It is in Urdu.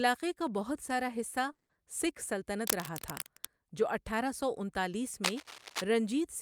علاقے کا بہت سارا حصہ سکھ سلطنت رہا تھا، جو اٹھارہ سو انتالیس میں رنجیت